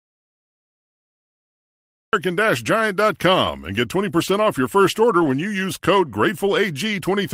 gift American Giant.com and get 20% off your first order when you use code GratefulAG23.